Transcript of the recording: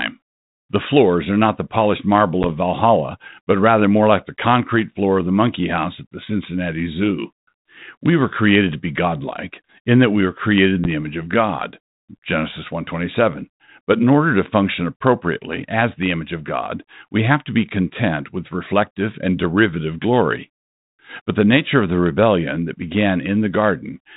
The floors are not the polished marble of Valhalla, but rather more like the concrete floor of the monkey house at the Cincinnati Zoo. We were created to be godlike, in that we were created in image of God. Genesis 1:27. But in order to function appropriately as the image of God, we have to be content with reflective and derivative glory. But the nature of the rebellion that began in the garden